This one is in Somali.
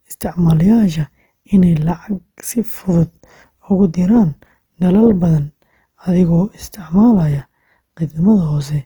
isticmaalayaasha inay lacag si fudud ugu diraan dalal badan adigoo isticmaalaya khidmad hoose